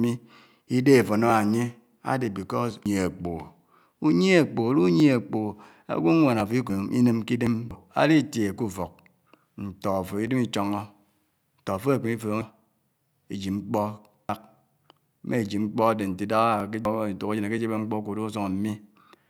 mi idèhè àfò ánám ányè ádè because unièghè ákpògò, unièghè ákpògò, álunièghè ákpògò ágwònwàn àfò ikòbò inèmè, inèm kè idèm ádi tie k'ufòk, ntò áfò idèm ichòngò, ntò àfò èkèmè fòngò èyip mkpò é ná yip mkpò ádè ntè idáhá éké ètòk áyèn ákè yippè mkpò k'udu usòng m mi,